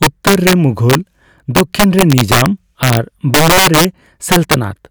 ᱩᱛᱛᱚᱨ ᱨᱮ ᱢᱩᱜᱷᱚᱞ, ᱫᱚᱠᱠᱷᱤᱱ ᱨᱮ ᱱᱤᱡᱟᱢ ᱟᱨ ᱵᱟᱝᱞᱟᱨᱮ ᱥᱟᱞᱛᱟᱱᱟᱛ ᱾